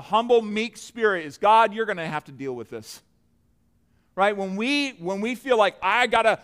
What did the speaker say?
humble, meek spirit is God, you're going to have to deal with this. Right? When we when we feel like I gotta,